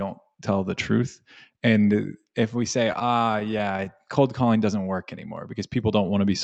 don't tell the truth. And if we say, ah, yeah, cold calling doesn't work anymore because people don't want to be